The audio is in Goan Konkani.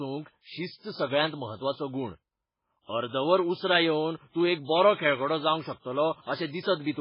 वचूंक शिस्त सगळ्यांत म्हत्वाचो गूण . अर्द वर उसरां येवन तूं एक बरो खेळगडो जावंक शकतलो अशें दिसत बी